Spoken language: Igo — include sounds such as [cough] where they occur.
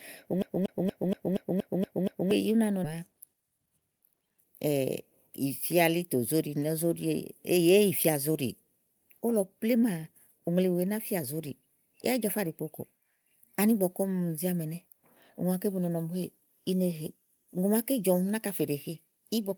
ùŋle wèe yìi ù náa nɔ [hesitation] ì fía elí tò zóɖi éyi éè fíà zóɖiì. ówo lɔ plémú maa ùŋle wèe náfíà zóɖìi. yá Ájafá ɖìigbo kò. ani ígbɔké ɔmi zi ámi ɛnɛ́ ùŋò màaké bu nɔ ni ɔmi héè ínè he ùŋò màaké jɔ̀ɔmi náka úni ɔmi fè ɖèe he ígbɔké